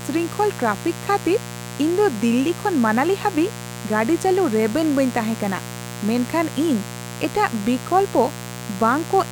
ᱵᱤᱥᱨᱤᱝᱠᱷᱚᱞ traffic ᱠᱷᱟᱹᱛᱤᱨ ᱤᱧᱫᱚ ᱫᱤᱞᱞᱤ ᱠᱷᱚᱱ ᱢᱟᱱᱟᱞᱤ ᱦᱟᱹᱵᱤᱡ ᱜᱟᱹᱰᱤ ᱪᱟᱹᱞᱩ ᱨᱮᱵᱮᱱ ᱵᱟᱹᱧ ᱛᱟᱦᱮᱸ ᱠᱟᱱᱟ , ᱢᱮᱱᱠᱷᱟᱱ ᱤᱧ ᱮᱴᱟᱜ ᱵᱤᱠᱚᱞᱯᱚ ᱵᱟᱝ ᱠᱚ